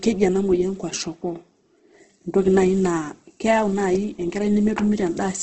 keji ena moyian, kwashiokor entoki naaji naa keyau naai enkerai nemetumito endaa